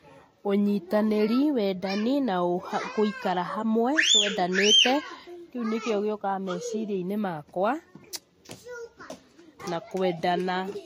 Ũnyitanĩri, wendani na gũikara hamwe twendanĩte. Kĩu nĩkĩo gĩũkaga meciria-inĩ makwa. Na kwendana,